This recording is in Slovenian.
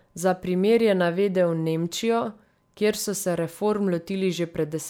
Za primer je navedel Nemčijo, kjer so se reform lotili že pred